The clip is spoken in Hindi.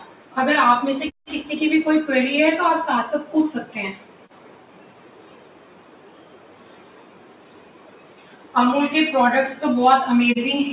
अगर आप में से किसी की भी कोई क्वेरी है तो आप साथ साथ पूछ सकते हैं अमूल के प्रोडक्ट्स तो बहुत अमेजिंग